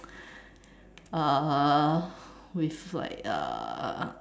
uh with like uh